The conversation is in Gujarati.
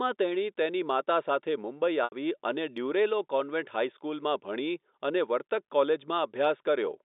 તેણી તેની માતા સાથે મુંબઈ આવી અને ડ્યુરેલો કોન્વેન્ટ હાઈસ્કૂલમાં ભણી અને વર્તક કોલેજમાં અભ્યાસ કર્યો.